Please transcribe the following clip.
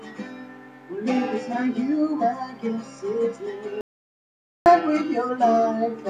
Well, if it's not you, I guess it's me. led with your life